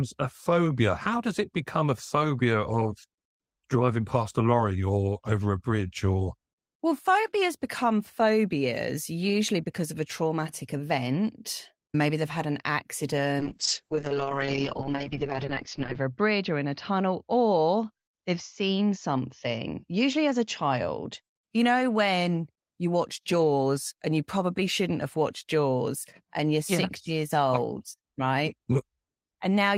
a phobia how does it become a phobia of driving past a lorry or over a bridge or well phobias become phobias usually because of a traumatic event maybe they've had an accident with a lorry or maybe they've had an accident over a bridge or in a tunnel or they've seen something usually as a child you know, when you watch Jaws and you probably shouldn't have watched Jaws and you're yeah. six years old, right? And now